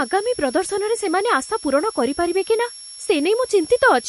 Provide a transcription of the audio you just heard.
ଆଗାମୀ ପ୍ରଦର୍ଶନରେ ସେମାନେ ଆଶା ପୂରଣ କରିପାରିବେ କି ନା, ସେ ନେଇ ମୁଁ ଚିନ୍ତିତ